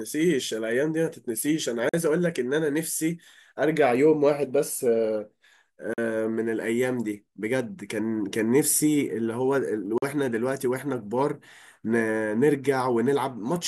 تتنسيش الايام دي ما تتنسيش انا عايز اقول لك ان انا نفسي ارجع يوم واحد بس آه، آه، من الايام دي بجد كان كان نفسي اللي هو ال- واحنا دلوقتي واحنا كبار ن- نرجع ونلعب ماتش